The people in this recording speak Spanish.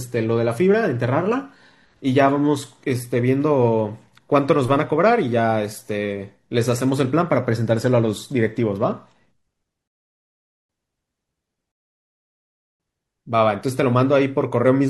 este, lo de la fibra, de enterrarla y ya vamos este, viendo cuánto nos van a cobrar y ya este, les hacemos el plan para presentárselo a los directivos, ¿va? Va, va, entonces te lo mando ahí por correo mis